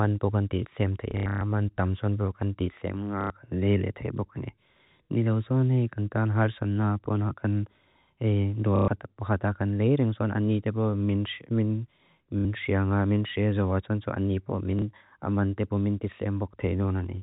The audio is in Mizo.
aman pokan tisem thea, aman tam soan pokan tisem nga kan lehi lehi thei bukaniya. Ni lau soan hei kan tan harsan na pona kan dor kata kan lehi ring soan ani tepo min shea nga, min shea zoa soan soo ani po min aman tepo min tisem poka thei donani.